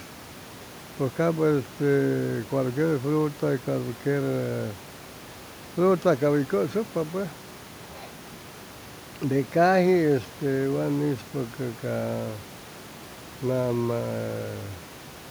pʉj cap este cualquier fruta cualquier fruta cap hʉy cʉsucpa pues de caji wan ispʉcʉ pues ca nama